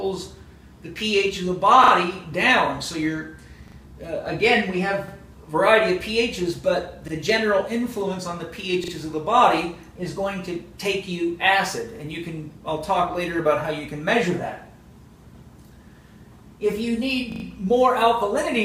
pulls the pH of the body down. So you're, uh, again, we have a variety of pHs, but the general influence on the pHs of the body is going to take you acid. And you can, I'll talk later about how you can measure that. If you need more alkalinity